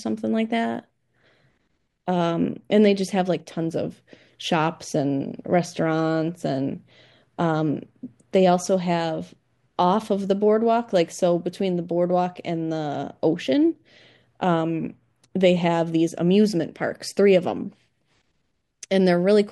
something like that. Um, and they just have like tons of shops and restaurants. And um, they also have off of the boardwalk, like so between the boardwalk and the ocean um, they have these amusement parks, three of them, and they're really